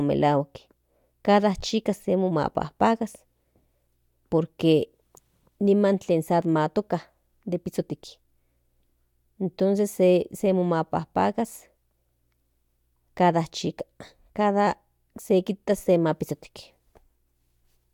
melahuak cada chika momapajpaka por que ni man tlen sa toca de pizhutikl entonces se momapajpaka cada chika cada se kijta se manopizhutikl.